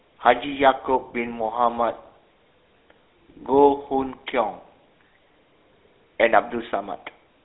Haji Ya'acob Bin Mohamed Goh Hood Keng and Abdul Samad